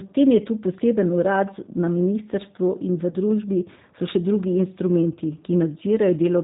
Potem je tu poseben urad na ministrstvu in v družbi so še drugi instrumenti, ki nadzirajo delo